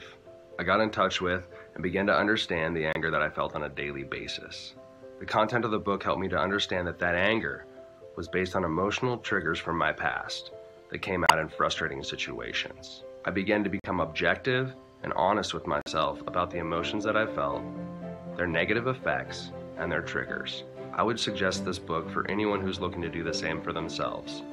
I got in touch with and began to understand the anger that I felt on a daily basis. The content of the book helped me to understand that that anger was based on emotional triggers from my past that came out in frustrating situations. I began to become objective and honest with myself about the emotions that I felt, their negative effects, and their triggers. I would suggest this book for anyone who's looking to do the same for themselves,